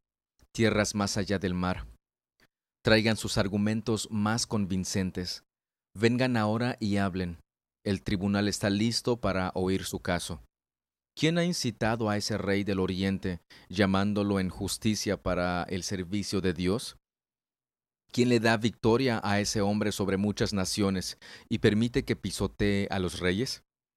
tierras más allá del mar, Traigan sus argumentos más convincentes. Vengan ahora y hablen. El tribunal está listo para oír su caso. ¿Quién ha incitado a ese rey del oriente, llamándolo en justicia para el servicio de Dios? ¿Quién le da victoria a ese hombre sobre muchas naciones y permite que pisotee a los reyes?